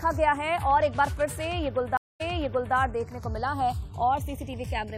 गया है और एक बार फिर से ये गुलदार देखने को मिला है और सीसीटीवी कैमरे